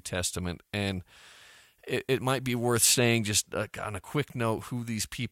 Testament. And it, it might be worth saying, just uh, on a quick note, who these people